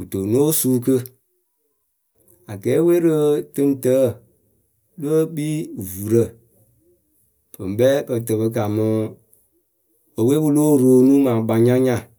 kɨto nóo suu kɨ Akɛɛpǝ we rɨ tɨŋtǝǝ yɨǝ kpii vurǝ, pɨŋ kpɛ pɨ tɨ pɨ kamɨ epɨ we pɨ lóo roonu mɨ akpaŋnyanya,